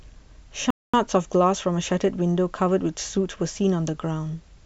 shards of glass from a shattered window covered with soot were seen on the ground